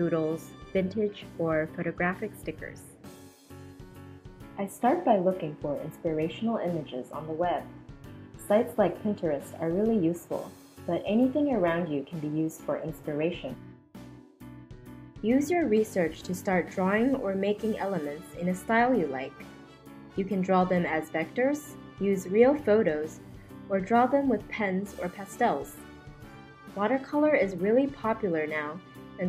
doodles, vintage, or photographic stickers. I start by looking for inspirational images on the web. Sites like Pinterest are really useful, but anything around you can be used for inspiration. Use your research to start drawing or making elements in a style you like. You can draw them as vectors, use real photos, or draw them with pens or pastels. Watercolor is really popular now, and